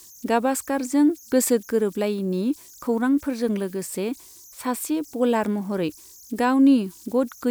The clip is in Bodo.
गाभास्कारजों गोसो गोरोबलायैनि खौरांफोरजों लोगोसे सासे बलार महरै गावनि गतगैयै